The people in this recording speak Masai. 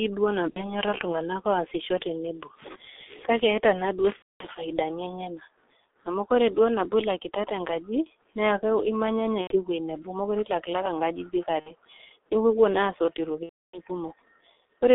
duo nabo enyora iltung'ana oasisho tenebo, kake eeta naaduo faidani enyena, amu ore duo nabo ilakitata enkaji, neaku imanyanya ewei nabo mekure ilakilaka inkajijik are, niwuowuo naa asotu iropiani kumok, ore